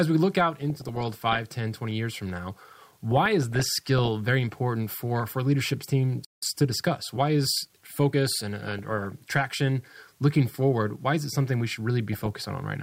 as we look out into the world 5, 10, 20 years from now, why is this skill very important for for leadership teams to discuss? Why is focus and, and or traction looking forward? Why is it something we should really be focusing on right